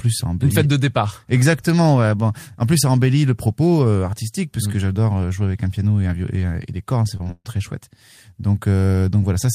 plus ça une fête de départ exactement bon en plus ça embellit le propos euh, artistique parce mm. que j'adore euh, jouer avec un piano et, un, et, des cordes c'est vraiment très chouette donc donc voilà ça c'est